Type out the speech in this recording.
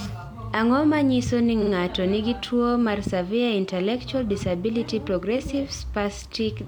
Ang�o ma nyiso ni ng�ato nigi tuo mar Severe intellectual disability progressive spastic